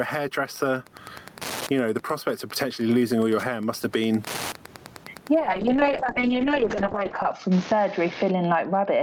a hairdresser. You know, the prospect of potentially losing all your hair must have been. Yeah, you know, I mean, you know, you're going to wake up from surgery feeling like rubbish,